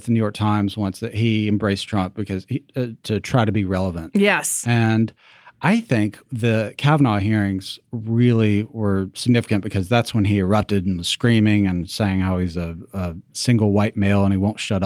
the New York Times once that he embraced Trump because he, uh, to try to be relevant. Yes, and I think the Kavanaugh hearings really were significant because that's when he erupted and was screaming and saying how he's a, a single white male and he won't shut